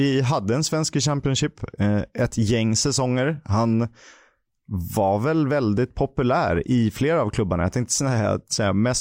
vi hade en svensk i Championship eh, ett gäng säsonger. Han var väl väldigt populär i flera av klubbarna. Jag tänkte säga, säga mest